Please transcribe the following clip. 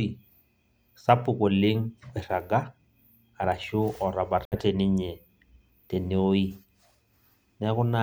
sapuk oleng' oirraga, arashu otabatate ninye tenewoi. Neeku